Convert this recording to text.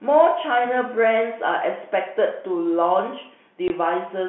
more China brands are expected to launch devices